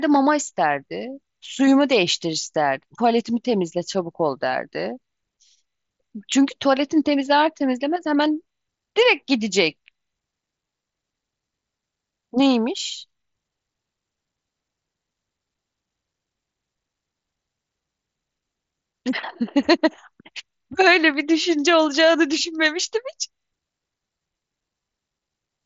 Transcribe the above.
mama isterdi. Suyumu değiştir isterdi. Tuvaletimi temizle çabuk ol derdi. Çünkü tuvaletini temizler temizlemez hemen direkt gidecek. Neymiş? Böyle bir düşünce olacağını düşünmemiştim. hiç.